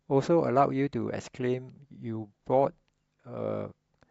also allows you to exclaim you bought a